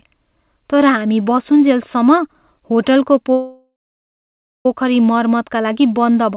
तर हामी बसुन्जेलसम्म होटलको पोखरी मर्मतका लागि बन्द